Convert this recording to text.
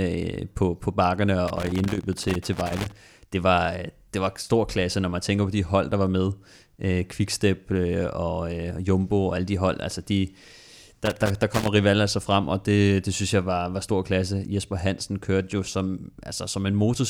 øh, på, på bakkerne og i indløbet til, til Vejle. Det var, det var stor klasse, når man tænker på de hold, der var med. Øh, Quickstep øh, og øh, Jumbo og alle de hold. Altså de, der, der, der kommer rivaler så frem, og det, det synes jeg var, var stor klasse. Jesper Hansen kørte jo som, altså, som en motorcykel